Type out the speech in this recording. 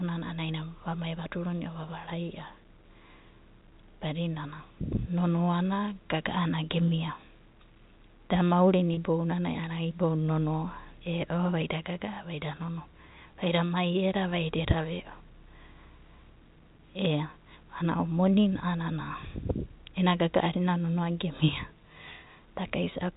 aonanai a'anana nana vamai vadu'runio vavaraia. Badinana nonoa mai gaga'ana gemia'va, da maurina ibounanai a'anana nonoa gemiava, ve'o nonoa gaga'ana, gemiava. Vai'da mai eda, vaida eda ve'o ea ana ounanai manina ena gagana ena nonoa emiava. Da'kaisa'a